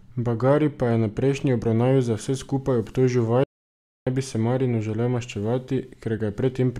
Bagari pa je na prejšnji obravnavi za vse skupaj obtožil Vajdo, naj bi se Marinu želel maščevati, ker ga je pred tem